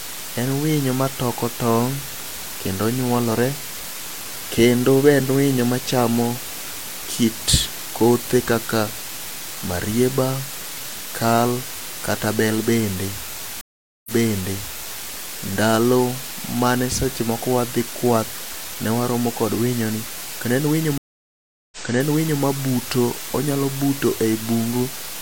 En winyo ma toko tong' kendo nyuolore kendo be en winyo machamo kit kothe kaka marieba, kal kata bel bende. Ndalo mane seche moko wadhi kwath ,ne waromo kod winyo ni kendo en winyi mabuto, onyalo buto e bungu